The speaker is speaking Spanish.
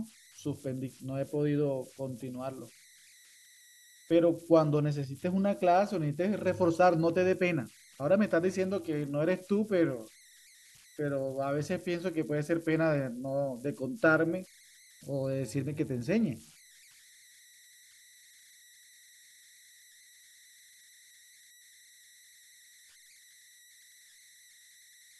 suspendí, no he podido continuarlo. Pero cuando necesites una clase o necesites reforzar, no te dé pena. Ahora me estás diciendo que no eres tú, pero, pero a veces pienso que puede ser pena de no de contarme o de decirme que te enseñe.